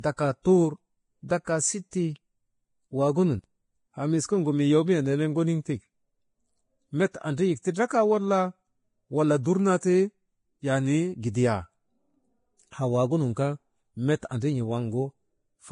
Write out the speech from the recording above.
Dakaa tuur, dakaa sitii waagunun haa miskin gu mii yoomiyeyee nenen ŋonin tiŋ met andrin̰ik ti drakaa walaa, wala dur naa ti yaanii gidiyaa, haa wagunun kaa met andrii